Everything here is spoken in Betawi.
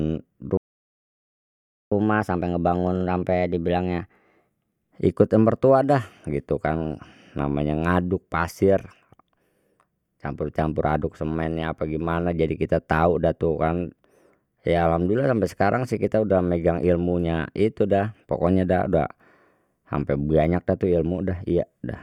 rumah sampai ngebangun sampai dibilangnya ikutin mertua dah gitu kan, namanya ngaduk pasir campur campur aduk semennya apa gimana jadi kita tau dah tu kan, ya alhamdulillah sampai sekarang sih kita udah megang ilmunya itu dah pokoknya dah ampe banyak dah tu ilmu dah iya,